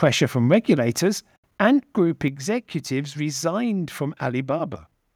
pressure from regulators, Ant Group executives resigned from Alibaba.